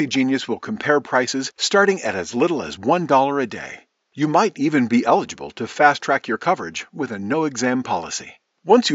Genius will compare prices starting at as little as $1 a day. You might even be eligible to fast track your coverage with a no exam policy. Once